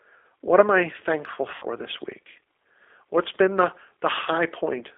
What am I thankful for this week? What's been the, the high point